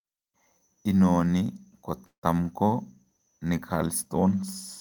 Inoni kotam koo ni gallstone